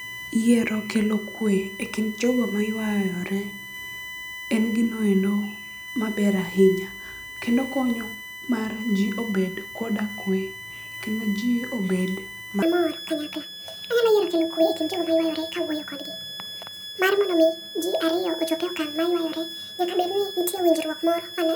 Yiero kelo kwe e kind jogo maywayore en gino endo maber ahinya kendo okonyo mar ji obed koda kwe kendo ji obed mamor kanyakla. Anyalo yiero kelo kwe e kind jogo maywayore kawuoyo kodgi. Mar mondo omi ji ariyo ochop e okang' maywayore nyaka bed ni nitie winjruok moro mane